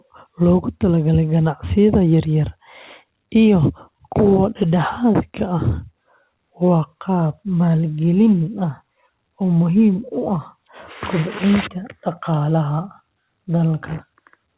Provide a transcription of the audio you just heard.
loogu talagalay ganacsiyada yaryar iyo kuwa dhexdhexaadka ah waa qaab maalgelin ah oo muhiim u ah kobcinta dhaqaalaha dalka,